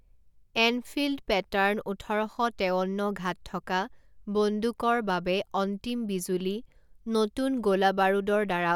Enfield pattern ওঠৰ শ তেৱন্ন ঘাত থকা বন্দুকৰ বাবে অন্তিম বিজুলী নতুন গোলা বাৰুদৰ দ্বাৰা